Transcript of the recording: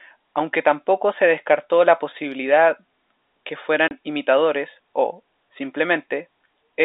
Aunque tampoco se descartó la posibilidad que fueran imitadores o, simplemente,